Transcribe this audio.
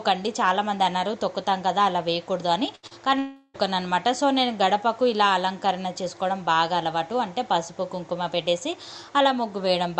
చాలామంది అన్నారు తొక్కుతాం కదా అలా వేయకూడదు అని కానీ తొక్కనమాట సో నేను గడపకు ఇలా అలంకరణ చేసుకోవడం బాగా అలవాటు అంటే పసుపు కుంకుమ పెట్టేసి అలా ముగ్గు వేయడం